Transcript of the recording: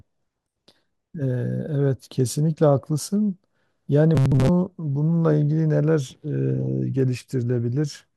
Ee, evet, kesinlikle haklısın. Yani bunu bununla ilgili neler e, geliştirilebilir?